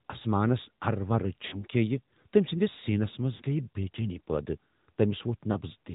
اسمانس ارٕ ورٕ چمكییہِ ، تٔمۍ سندِس سینس منز گیہ بیچینی پٲدٕ ،تمِس وۄتھ نبض تیز